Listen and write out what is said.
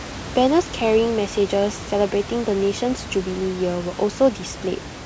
banners carrying messages celebrating the nation's jubilee year were also displayed